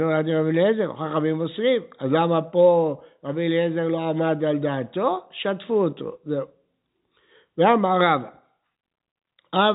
בנולד רבי אליעזר, חכמים מוסרים, אז למה פה רבי אליעזר לא עמד על דעתו? שטפו אותו, זהו. ואמר רבא, אב